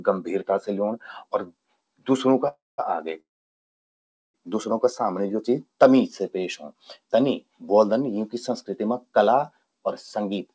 गंभीरता से ल्यूण। अर दुसरों का आगे, दुसरों का सामणि भि ज्वो चि तमीज से पेश ऊंण। तनि ब्वोल्दन यूंकि संस्कृति मां कला अर संगीत